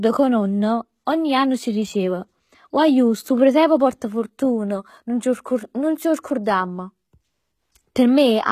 che 'o nonno ogni anno ci dicev, guagliù stu presep porta fortun, nun c' 'o scurdamm. P' me 'a